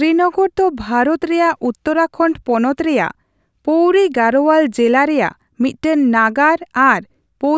ᱥᱨᱤᱱᱚᱜᱚᱨ ᱫᱚ ᱵᱷᱟᱨᱚᱛ ᱨᱮᱭᱟᱜ ᱩᱛᱛᱚᱨᱟᱠᱷᱚᱱᱰ ᱯᱚᱱᱚᱛ ᱨᱮᱭᱟᱜ ᱯᱳᱣᱨᱤ ᱜᱟᱲᱳᱣᱟᱞ ᱡᱤᱞᱟ ᱨᱮᱭᱟᱜ ᱢᱤᱫᱴᱟᱝ ᱱᱟᱜᱟᱨ ᱟᱨ